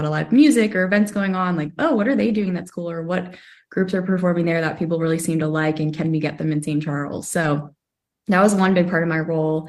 of live music or events going on, like, oh, what are they doing that's cool? Or what groups are performing there that people really seem to like? And can we get them in St. Charles? So that was one big part of my role.